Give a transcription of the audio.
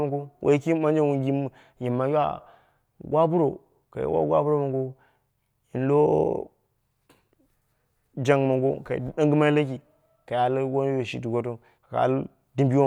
mongo woi kim ɓanje ulan yim yimayu, gwaburo kai wai gwa buro mongo gɨn lo jang mongo ka ɗongɨmai laki ta al woiyi shi tukoto kai al dimbi wo